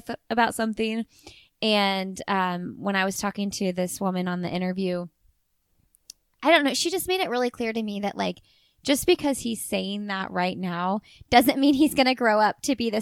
about something. And um, when I was talking to this woman on the interview, I don't know. She just made it really clear to me that like just because he's saying that right now doesn't mean he's going to grow up to be this